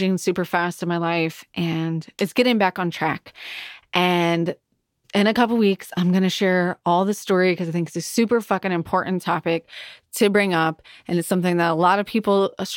super fast in my life and it's getting back on track. And in a couple weeks, I'm going to share all the story because I think it's a super fucking important topic to bring up. And it's something that a lot of people uh,